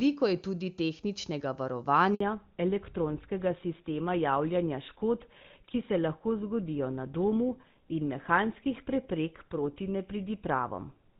Veliko je tudi tehničnega varovanja, elektronskega sistema javljanja škod, ki se lahko zgodijo na domu, in mehanskih preprek proti nepridipravom.